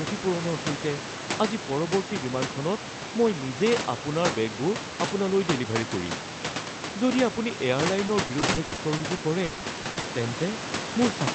ক্ষতিপূৰণৰ সৈতে আজি পৰৱৰ্তী বিমানখনত মই নিজেই আপোনাৰ বেগবোৰ আপোনালৈ ডেলিভাৰী কৰিম। যদি আপুনি এয়াৰলাইনৰ বিৰুদ্ধে গোচৰ ৰুজু কৰে, তেন্তে মোৰ